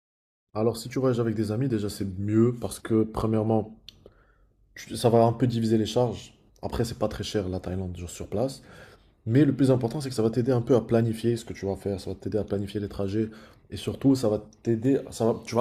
Alors si tu voyages avec des amis, déjà c'est mieux parce que premièrement, tu- ça va un peu diviser les charges. Après, c'est pas très cher la Thaïlande genre, sur place. Mais le plus important, c'est que ça va t'aider un peu à planifier ce que tu vas faire. Ça va t'aider à planifier les trajets. Et surtout, ça va t'aider, ça va, tu vas